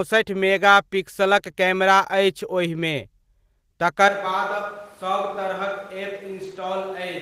चौंसठि मेगा पिक्स़लक कैमरा अछि ओहिमे, तकर बाद सब तरहक एप इनस्टॉल अछि